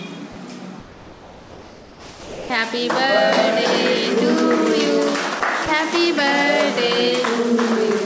Happy birthday to you. Happy birthday to you.